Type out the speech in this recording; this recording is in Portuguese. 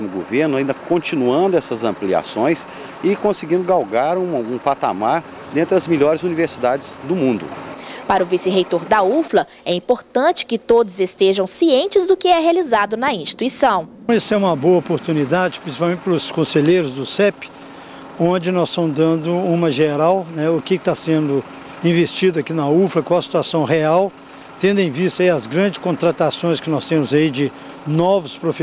governo, ainda continuando essas ampliações e conseguindo galgar um, um patamar dentre as melhores universidades do mundo. Para o vice-reitor da UFLA, é importante que todos estejam cientes do que é realizado na instituição. Isso é uma boa oportunidade, principalmente para os conselheiros do CEP, onde nós estamos dando uma geral, né, o que está sendo investido aqui na UFLA, qual a situação real tendo em vista as grandes contratações que nós temos aí de novos